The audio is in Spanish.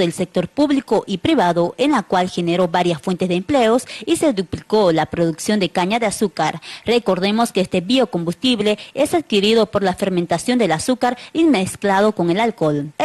del sector público y privado en la cual generó varias fuentes de empleos y se duplicó la producción de caña de azúcar. Recordemos que este biocombustible es adquirido por la fermentación del azúcar y mezclado con el alcohol.